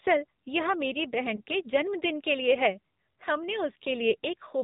यह मेरी बहन के जन्मदिन के लिए है। हमने उसके लिए एक